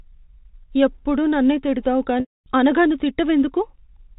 ఎప్పుడూ నన్నే తిడతావు కానీ అనఘను తిట్టవెందుకు?